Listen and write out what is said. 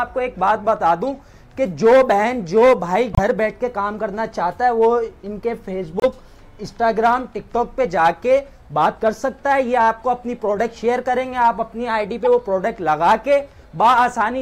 आपको एक बात बता दूं कि जो बहन जो भाई घर बैठ के काम करना चाहता है वो इनके फेसबुक इंस्टाग्राम टिकटॉक पे जाके बात कर सकता है ये आपको अपनी प्रोडक्ट शेयर करेंगे आप अपनी आईडी पे वो प्रोडक्ट लगा के आसानी